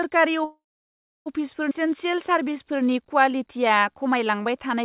सोरखारि अफिसफोरनि एसेनसियेल सारभिसफोरनि क्वालिटिया खमायलांबाय